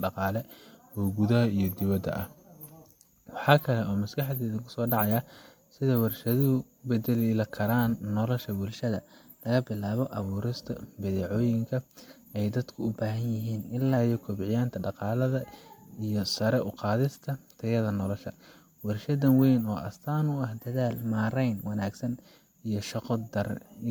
dhaqaale oo gudaha iyo dibaddaba ah. Waxaa kale oo maskaxdayda ku soo dhaca sida warshaduhu u beddeli karaan nolosha bulshada laga bilaabo abuurista badeecooyin ay dadku u baahanyihiin, ilaa kobcinta dhaqaalaha iyo sare u qaadidda tayada nolosha. Warshad weyn waxay astaan u tahay dadaal, maarayn wanaagsan, iyo